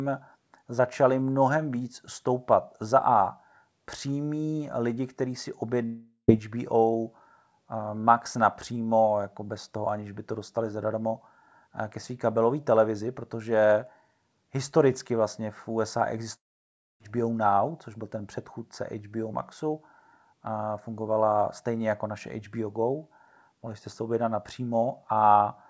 začali mnohem víc stoupat za A přímí lidi, kteří si objednali HBO eh, Max napřímo, jako bez toho, aniž by to dostali zadarmo eh, ke své kabelové televizi, protože Historicky vlastně v USA existovala HBO Now, což byl ten předchůdce HBO Maxu. A fungovala stejně jako naše HBO Go. Mohli jste se objednat napřímo a,